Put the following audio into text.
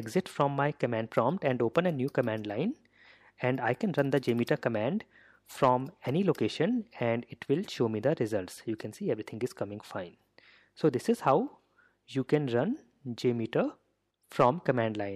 exit from my command prompt and open a new command line and I can run the JMeter command from any location and it will show me the results you can see everything is coming fine so this is how you can run JMeter from command line.